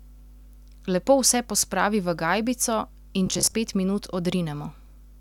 Lepo vse pospravi v gajbico in čez pet minut odrinemo.